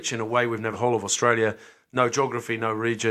in a way we've never whole of Australia. No geography, no region